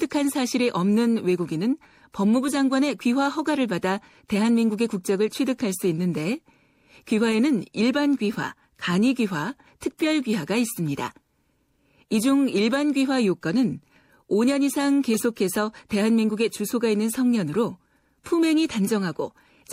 취득한 사실이 없는 외국인은 법무부 장관의 귀화 허가를 받아 대한민국의 국적을 취득할 수 있는데 귀화에는 일반 귀화, 간이 귀화, 특별 귀화가 있습니다. 이 중 일반 귀화 요건은 5년 이상 계속해서 대한민국의 주소가 있는 성년으로 품행이 단정하고